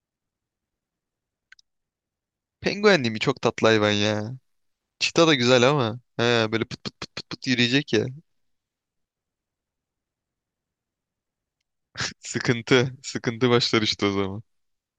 Penguen değil mi? Çok tatlı hayvan ya. Çita da güzel ama. He, böyle pıt pıt pıt pıt pıt yürüyecek ya. Sıkıntı. Sıkıntı başlar işte o zaman.